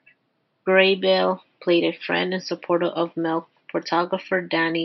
Grabeel played a friend and supporter of Milk, photographer Danny